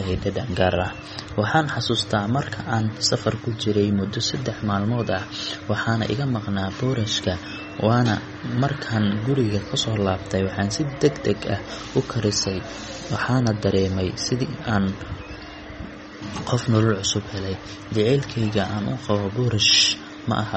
dhadhan gaar ah.” Waxaan xasuustaa mar aan safar ku jiray muddo saddex maalmood ah, waxaana iga maqnaa boorash ka, markaan guriga kusoo laabtay waxaan si degdeg ah u karisay, waxaana dareemay sidii qof nolol cusub helay. Jaceylka aan u qabo boorash ma aha